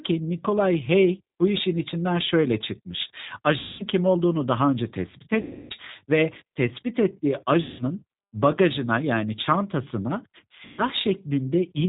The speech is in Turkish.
ki Nikolay Hay bu işin içinden şöyle çıkmış. Ajanın kim olduğunu daha önce tespit etmiş ve tespit ettiği ajanın bagajına yani çantasına silah şeklinde